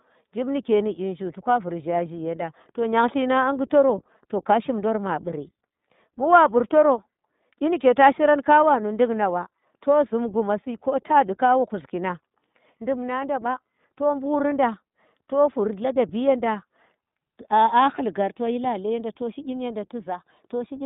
jim nike nikyin moh nu zhu toka vur jhahi yenda to nhyallir nang a gutoro to ka shimdor ma ɓuri mbu wa ɓurtoro kyi nike ta shiran kawanu ndukna wa to zum guma si ko tadi kawu huski nang dumna nda ba, to bu rinda to vur la dabi yenda a a hul ghar toyi lale yenda toyi gyin yenda ti za to shi